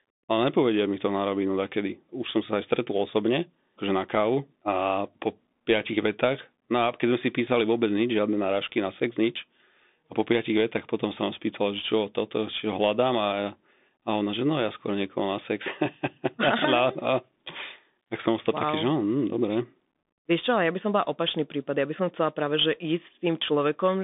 Ale nepovedia mi to na rovinu kedy. Už som sa aj stretol osobne, akože na kávu a po piatich vetách, no a keď sme si písali vôbec nič, žiadne narážky na sex, nič, a po piatich vetách potom sa ma spýtala, že čo toto, čo hľadám a, a ona, že no ja skôr niekoho na sex. no, no. Tak som ostal wow. taký, že no, hm, dobre. Vieš čo, ale ja by som bola opačný prípad. Ja by som chcela práve, že ísť s tým človekom,